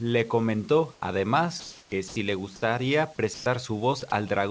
Lee comentó, además, que sí le gustaría prestar su voz al dragón